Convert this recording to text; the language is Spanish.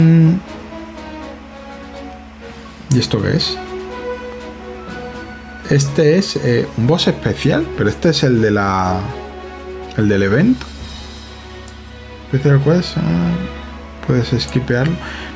¿Y esto qué es? Este es eh, un boss especial, pero este es el de la... El del evento. Ah, puedes esquipearlo.